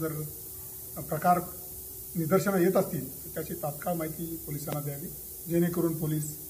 जर प्रकार निदर्शनं येत असतील तर त्याची तात्काळ माहिती पोलिसांना द्यावी जेणेकरून पोलीस